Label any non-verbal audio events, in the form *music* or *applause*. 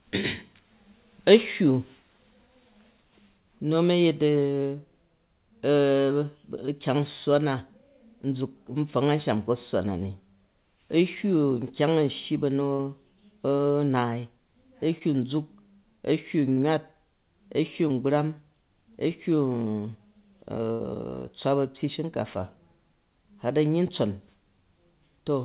nu ani ayet *hesitation* uyang swwa na n cat nʒuk n pfwong ansham kpa swwa na u nhwa nkyang an shyi ba nu anaai ahwe nzule, anhdu, nywat, ahwu ngbram, ahwu *hesitation* tswa bapyyi shinkafa hat anyyi ntson to